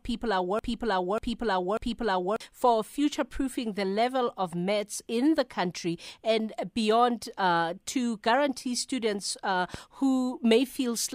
for future proofing the level of maths in the country and beyond uh, to guarantee students uh, who may feel